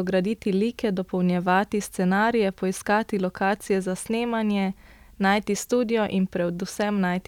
dograditi like, dopolnjevati scenarije, poiskati lokacije za snemanje, najti studio in predvsem najti